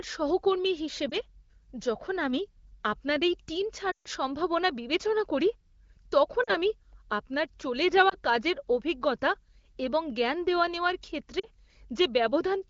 সহকর্মী হিসেবে, যখন আমি আপনার এই টিম ছাড়ার সম্ভাবনাটা বিবেচনা করি, তখন আমি আপনার চলে যাওয়া কাজের অভিজ্ঞতা এবং জ্ঞান দেওয়া নেওয়ার ক্ষেত্রে যে ব্যবধান